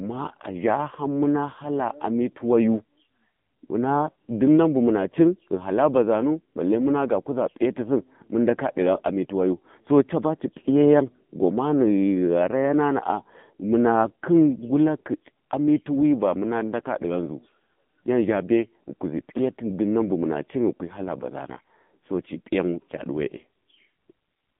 gma a zhahan muna hala amiti Wayu Wuna da dinnan bu muna cin ghi hala bazanu balle muna ga kuzo piyatisin mundaka digha amita wayu so caba a p’iyaya gwana ghighu gharayanana'a muna khin ngulakhi c'iya ngulakhi amitu wi va muna ndaka di ghanzu yan zhabe ghi kuzi p’iyatin dinnan bu muna cin ghikwi hala t'uvana so ci p’iyan Cadi we'e.